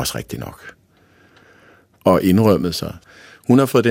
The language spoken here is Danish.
også rigtigt nok. Og indrømmede sig. Hun har fået den